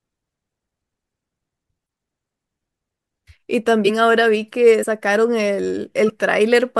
Y también ahora vi que sacaron el, el tráiler